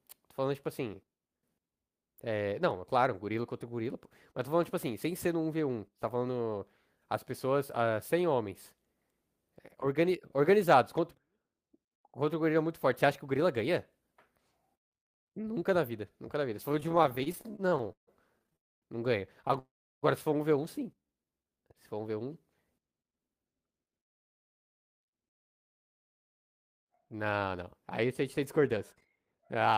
Tô falando, tipo assim. É... Não, é claro, um gorila contra um gorila, pô. Mas tô falando, tipo assim, sem ser no 1 v um tá falando. As pessoas. ah, 100 homens. Organi... Organizados. Contra... contra o gorila muito forte. Você acha que o gorila ganha? Nunca na vida, nunca na vida. Se for de uma vez, não. Não ganha. Agora, se for um v um sim. Se for um v um não, não. Aí a gente tem discordância. Ah,